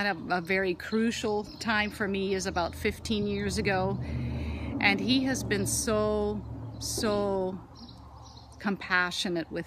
of a very crucial time for me is about 15 years ago. And he has been so, so compassionate with